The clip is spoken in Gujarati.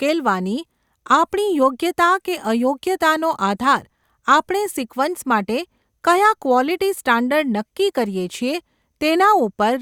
ઉકેલવાની, આપણી યોગ્યતા કે અયોગ્યતાનો આધાર, આપણે સિકવન્સ માટે, કયા ક્વોલીટી સ્ટાન્ડર્ડ નક્કી કરીએ છીએ, તેનાં ઉપર